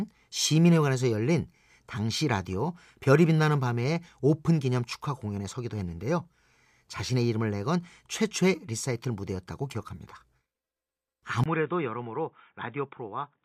시민회관에서 열린 당시 라디오 별이 빛나는 밤의 오픈 기념 축하 공연에 서기도 했는데요. 자신의 이름을 내건 최초의 리사이틀 무대였다고 기억합니다. 아무래도 여러모로 라디오 프로와